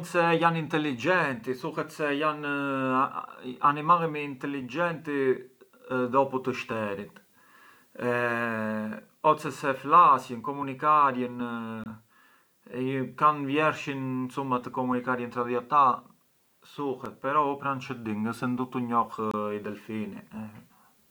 se janë intelligenti, thuhet se janë animalli më intelligenti dopu të shterit, oce se flasjën, komunikarjën, kan vjershin sa të komunikarjën tra di ata thuhet, però u pran çë di u ngë se ndutu njoh i delfini.